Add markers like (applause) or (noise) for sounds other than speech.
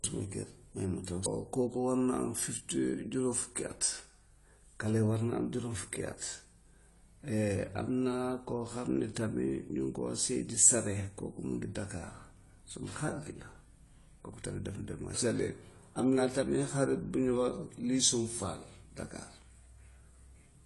suma kër ñëw na tam, kooku war na am fifty years juróom fukki at, kële war na am juróom fukki at. (hesitation) am na koo xam ne tamit ñu ngi ko wax seydi sarré kooku mu ngi dakar suma xarit la, kooku tamit daf daf may. (unintelligible) Am naa tamit xarit bu ñu wax youssoupha dakar.